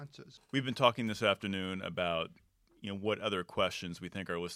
responses. We've been talking this afternoon about you know what other questions we think our